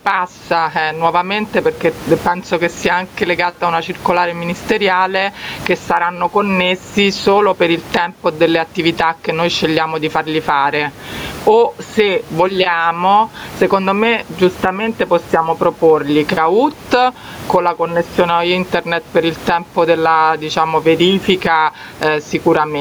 ripassa eh, nuovamente perché penso che sia anche legata a una circolare ministeriale che saranno connessi solo per il tempo delle attività che noi scegliamo di fargli fare. O se vogliamo, secondo me giustamente possiamo proporgli Kahoot con la connessione a internet per il tempo della, diciamo, verifica eh, sicuramente